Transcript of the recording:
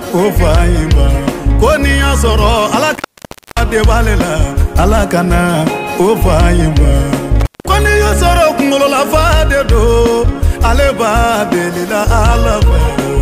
o fa imba Koni ya soro alakanu de balela alakana o fa imba Koni ya soro kungolo la fa dedo aleba belila alaba